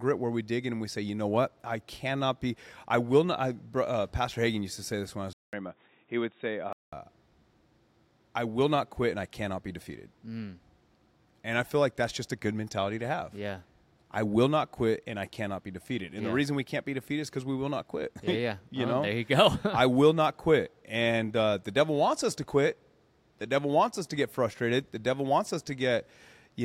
grit where we dig in and we say, you know what, I cannot be, I will not. I, uh, Pastor Hagin used to say this when I was at Rhema. He would say, uh, I will not quit and I cannot be defeated. Mm. And I feel like that's just a good mentality to have. Yeah. I will not quit and I cannot be defeated. And yeah. the reason we can't be defeated is because we will not quit. Yeah, yeah. Oh, you oh, know, there you go. I will not quit. And uh, the devil wants us to quit. The devil wants us to get frustrated. The devil wants us to get, you